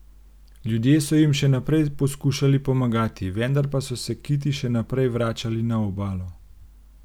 Ljudje so jim še naprej poskušali pomagati, vendar pa so se kiti še naprej vračali na obalo.